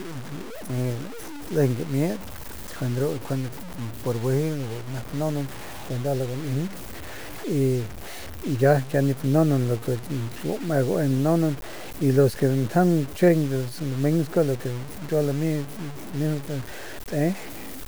laui lalejeng gamiet njuande ru njuande pur bijiy ru nep naunan bijiy nda gualeng y ya ya nip naunan lu ke dame laui naunan y los que danjaung chjijiñ minskua kiua lami kiua mismo te